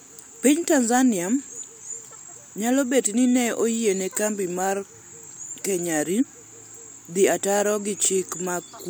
Piny Tanzania nyalo bet ni ne oyiene kambi mar Kenyari dhi ataro gi chik ma